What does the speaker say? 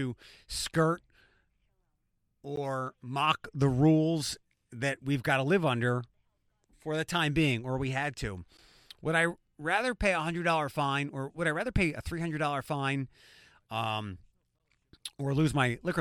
to skirt or mock the rules that we've got to live under for the time being, or we had to. Would I rather pay a hundred dollar fine, or would I rather pay a three hundred dollar fine, um, or lose my liquor